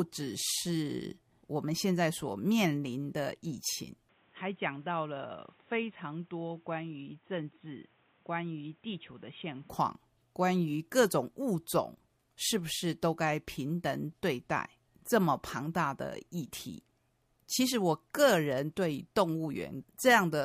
只是我们现在所面临的疫情，还讲到了非常多关于政治、关于地球的现况、关于各种物种是不是都该平等对待这么庞大的议题。其实我个人对动物园这样的